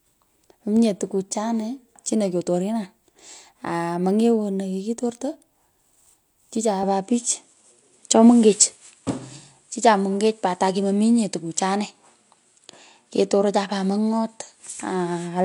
Mominye tukuu chane chune kyotorenan au mong’ewo nino kikitorto, chicha pat pich cho mungech, chicha munyech pat, taki mominye tukuu chanee ketorocha pat mong’ot,